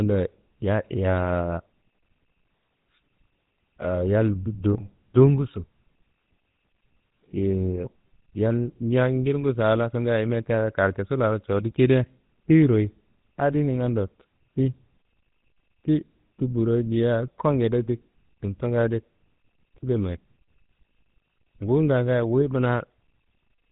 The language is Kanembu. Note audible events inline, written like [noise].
Bundo [hesitation] [noise] [hesitation] yal [unintelligible] dowunguso [hesitation] yal, yal njirnguso a laaso ngaaye ayimia ti kaarcesu laaro cowodu cedia tiyi royi adi ningando [noise] ti, ti ti burowu diyia kuwa ngede [hesitation] kintangadi kida mayi, nguwunga ngaaye wuyi kuna